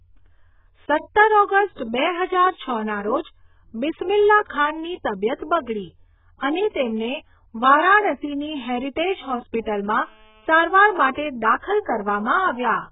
સત્તર ઓગસ્ટ બે હજાર છના રોજ, બિસ્મિલ્લાહ ખાનની તબિયત બગડી અને તેમને વારાણસીની હેરિટેજ હોસ્પિટલમાં સારવાર માટે દાખલ કરવામાં આવ્યા.